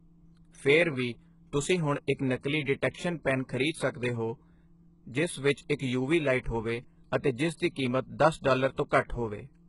ਫਿਰ ਵੀ, ਤੁਸੀਂ ਹੁਣ ਇੱਕ ਨਕਲੀ ਡਿਟੈਕਸ਼ਨ ਪੈੱਨ ਖਰੀਦ ਸਕਦੇ ਹੋ ਜਿਸ ਵਿੱਚ ਇੱਕ ਯੂਵੀ ਲਾਈਟ ਹੋਵੇ ਅਤੇ ਜਿਸ ਦੀ ਕੀਮਤ ਦਸ ਡਾਲਰ ਤੋਂ ਘੱਟ ਹੋਵੇ।